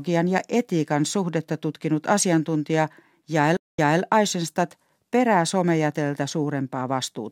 ja etiikan suhdetta tutkinut asiantuntija Jael Eisenstadt perää somejäteltä suurempaa vastuuta.